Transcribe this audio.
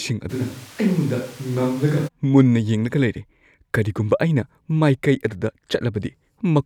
ꯍꯨꯏꯁꯤꯡ ꯑꯗꯨꯅ ꯑꯩꯉꯣꯟꯗ ꯉꯪꯂꯒ ꯃꯨꯟꯅ ꯌꯦꯡꯂꯒ ꯂꯩꯔꯦ꯫ ꯀꯔꯤꯒꯨꯝꯕ ꯑꯩꯅ ꯃꯥꯏꯀꯩ ꯑꯗꯨꯗ ꯆꯠꯂꯕꯗꯤ